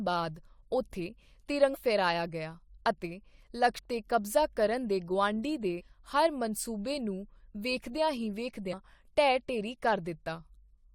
ਬਾਅਦ ਉੱਥੇ ਤਿਰੰਗਾ ਫਹਿਰਾਇਆ ਗਿਆ ਅਤੇ ਲਕਸ਼ਦੀਪ ਤੇ ਕਬਜ਼ਾ ਕਰਨ ਦੇ ਗੁਆਂਢੀ ਦੇ ਹਰ ਮਨਸੂਬੇ ਨੂੰ ਵੇਖਦਿਆਂ ਹੀ ਵੇਖਦਿਆਂ ਢਹਿ ਢੇਰੀ ਕਰ ਦਿੱਤਾ।